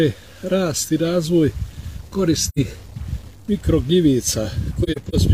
rast i razvoj korisnih mikrogljivica koje